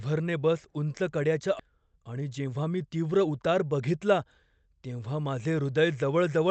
ड्रायव्हरने बस उंच कड्याच्या आणि जेव्हा मी तीव्र उतार बघितला तेव्हा माझे हृदय जवळजवळ